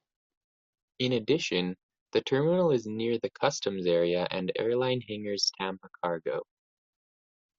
In addition, the terminal is near the customs area and Airline hangars Tampa Cargo.